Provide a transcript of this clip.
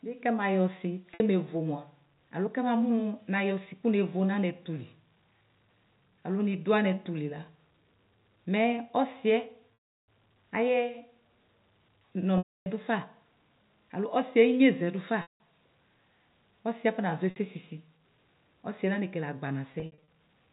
Bɩ ̈kɛbayɔ keme vo mʋa alo kɛba mʋ nʋ nevo nʋ anɛtʋlɩ alo nɩdʋ anʋɛtʋ lila mɛ ɔsɩɛ ayɛ nɔnɔmɛ kɔdʋfa alo ɔsɩɛ ayinyezɛ dʋfa ɔsɩɛ akɔnazɔ ɛsɛ sisi ɔsɩɛ nane kele agbanasɛ